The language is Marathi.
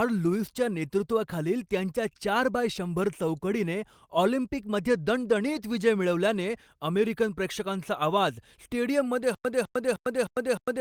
लुईसच्या नेतृत्वाखालील त्यांच्या चार बाय शंभर चौकडीने ऑलिम्पिकमध्ये दणदणीत विजय मिळवल्याने अमेरिकन प्रेक्षकांचा आवाज स्टेडियममध्ये